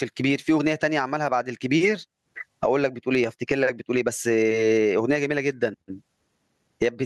الكبير في أغنية تانية عملها بعد الكبير هقول لك بتقول إيه هفتكر لك بتقول إيه بس آه، أغنية جميلة جدا هي بت...